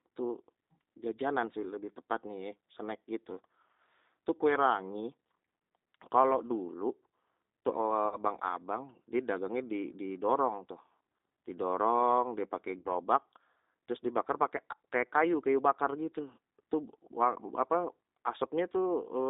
tu jajanan sih lebih tepatnya ye snack gitu, itu kue rangi kalau dulu tu abang abang dia dagangnya di di dorong tuh di dorong dipakai gerobak terus dibakar pakai kayu kayu bakar gitu tuh apa asapnya tuh